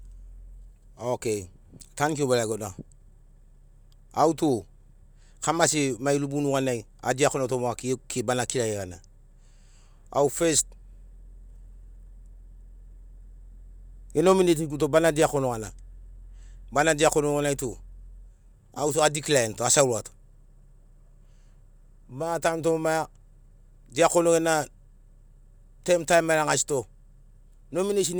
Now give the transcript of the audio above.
O kai tanikiu baregona au tu kamasi mai rubu nuganai a diakonoto mai kiragia gana au feist ge nominetiguto bana diakono gana bana diakono nuganai tu au tu adiclainto asi aurato ma atanuto ma diakono gena term ta ema ragasito nomineshen